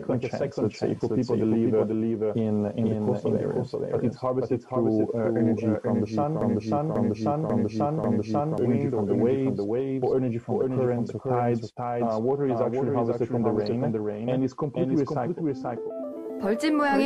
like a second chance, let's say, for people that live uh, in in the coastal areas. But it's harvested through uh, energy from the sun, energy from the waves, or energy from the currents or tides. Uh, water is actually harvested from the rain and is completely recycled. 벌집 모양의